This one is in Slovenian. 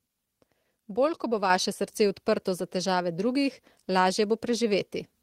Bolj ko bo vaše srce odprto za težave drugih, lažje bo preživeti.